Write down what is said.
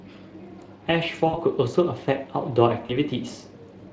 ash fall could also affect outdoor activities